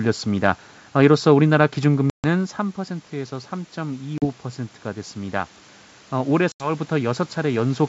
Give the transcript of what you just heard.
올렸습니다. 어, 이로써 우리나라 기준금리는 3%에서 3.25%가 됐습니다. 어, 올해 4월부터 6차례 연속